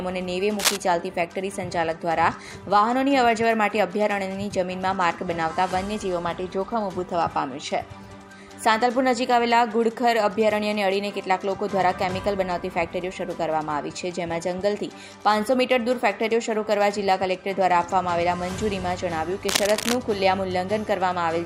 નિયમોને નેવે મૂકી ચાલતી ફેક્ટરી સંચાલક દ્વારા વાહનોની અવરજવર માટે અભયારણ્યની જમીનમાં માર્ગ બનાવતા વન્યજીવો માટે જોખમ ઊભું થવા પામ્યું છે સાંતલપુર નજીક આવેલા ગુડખર અભયારણ્યને અડીને કેટલાક લોકો દ્વારા કેમિકલ બનાવતી ફેક્ટરીઓ શરૂ કરવામાં આવી છે જેમાં જંગલથી પાંચસો મીટર દૂર ફેક્ટરીઓ શરૂ કરવા જિલ્લા કલેક્ટર દ્વારા આપવામાં આવેલા મંજૂરીમાં જણાવ્યું કે શરતનું ખુલ્લેઆમ ઉલ્લંઘન કરવામાં આવેલ